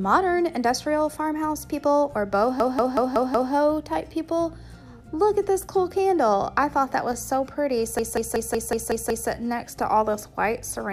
modern industrial farmhouse people or boho type people, look at this cool candle. I thought that was so pretty sitting next to all this white